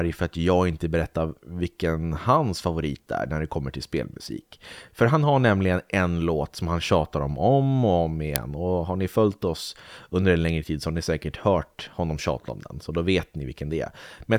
för att jag inte berättar vilken hans favorit är när det kommer till spelmusik. För han har nämligen en låt som han tjatar om om och om igen. Och har ni följt oss under en längre tid så har ni säkert hört honom tjata om den. Så då vet ni vilken det är. Men jag